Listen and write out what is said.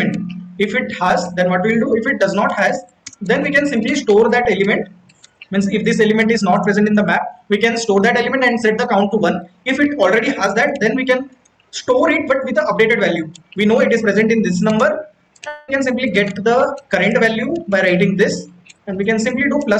if it has then what we'll do if it does not has then we can simply store that element means if this element is not present in the map we can store that element and set the count to 1 if it already has that then we can store it but with the updated value we know it is present in this number can simply get the current value by writing this and we can simply do plus